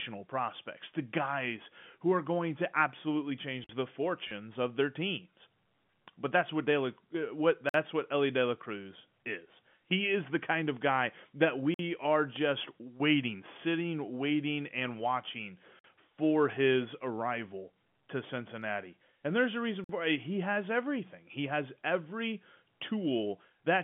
prospects, to guys who are going to absolutely change the fortunes of their teams. But that's what De La, uh, what that's what Ellie De La Cruz is. He is the kind of guy that we are just waiting, sitting, waiting, and watching for his arrival to Cincinnati. And there's a reason for it. He has everything. He has every tool that